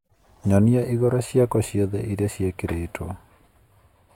Nyonia igora ciakwa ciothe iria ciekeretwo